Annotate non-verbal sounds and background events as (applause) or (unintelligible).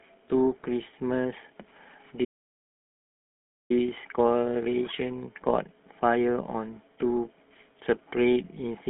two Christmas (unintelligible) caught fire on two separate